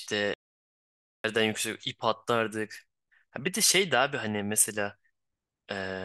İşte yerden yüksek ip atlardık. Ha, bir de şeydi abi hani mesela eee,